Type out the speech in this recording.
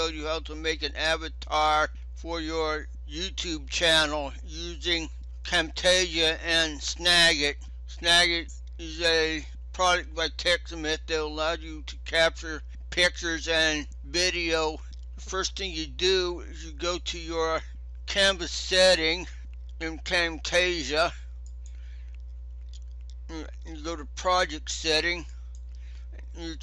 you how to make an avatar for your YouTube channel using Camtasia and Snagit. Snagit is a product by TechSmith that allows you to capture pictures and video. first thing you do is you go to your canvas setting in Camtasia you go to project setting you